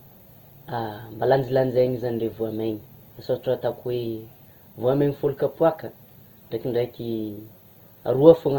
lanjalanjaina zany le voamaina, asa ohatra ataoko hoe voamaina folo kapoaka ndrekindreky roa fao